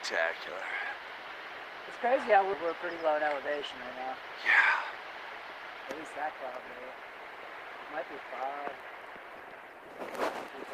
spectacular. It's crazy how we're we're pretty low in elevation right now. Yeah. At least that cloud there. Might be cloud. cloud